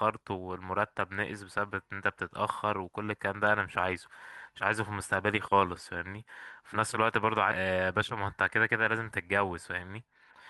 والمرتب نقص بسبب ان انت بتتاخر وكل الكلام ده انا مش عايزه مش عايزه في مستقبلي خالص فاهمني في نفس الوقت برضو عايز آه، يا باشا ما انت كده كده لازم تتجوز فاهمني